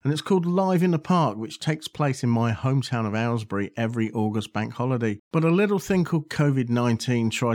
and it's called Live in the Park, which takes place in my hometown of Aylesbury every August bank holiday. But a little thing called COVID 19 tried